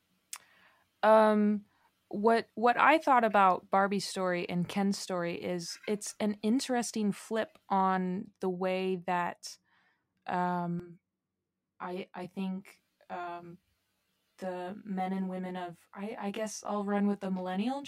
Um what what I thought about Barbie's story and Ken's story is it's an interesting flip on the way that um, I I think um, the men and women of I, I guess I'll run with the millennial